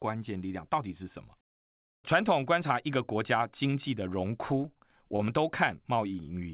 关键力量到底是什么？传统观察一个国家经济的荣枯，我们都看贸易盈余。